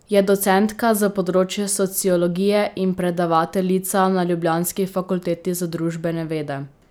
Je docentka za področje sociologije in predavateljica na ljubljanski Fakulteti za družbene vede.